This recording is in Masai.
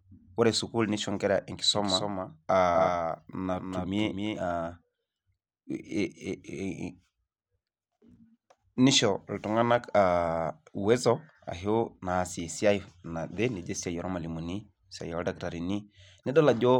ore sukuul nisho nkera enkisoma natumi aa nisho iltung'anak uwezo ashu naasie esiai naje, nijo esiai ormalimuni, esiai oldakitarini, nidol ajo